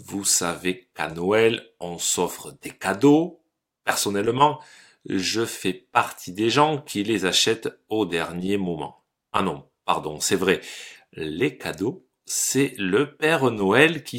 Vous savez qu'à Noël, on s'offre des cadeaux. Personnellement, je fais partie des gens qui les achètent au dernier moment. Ah non, pardon, c'est vrai. Les cadeaux, c'est le Père Noël qui